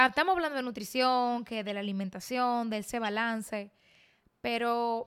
ah, estamos hablando de nutrición, que de la alimentación, del ese balance, pero